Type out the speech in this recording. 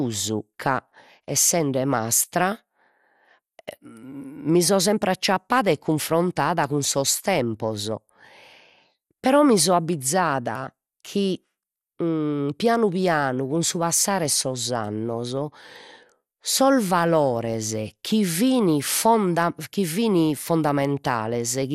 pius, ca essende mastra mi so sempre e cunfrontada cun sos tempos, però mi so abbizada chi pianu pianu cun su passare 'e sos annos sos valores chi fin funda chi fin fundamentales, chi